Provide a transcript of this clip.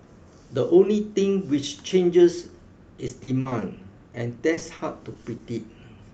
the only thing which changes is demand and that's hard to predict